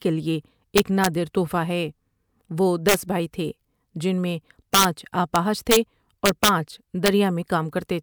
کے لیے ایک نادر تحفہ ہے وہ دس بھائی تھے جن میں پانچ اپاہج تھے اور پانچ دریا میں کام کرتے